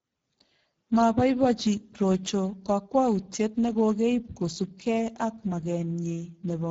Maaboiboichi Rojo kokwautiet ne kokeib kosubge ak maketnyi nebo